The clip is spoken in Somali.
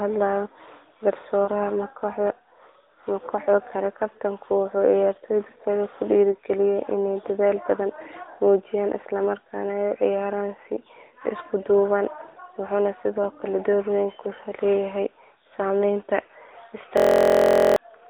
lahadlayo garsoraha ama koxda tartanka wuxuu kudora galiya mujiyan isla markas nah gar ahan si isku duwan samenta